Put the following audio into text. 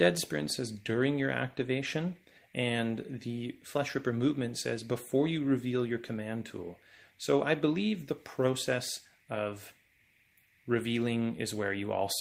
Dead Sprint says during your activation, and the Flesh Ripper movement says before you reveal your command tool. So I believe the process of revealing is where you also,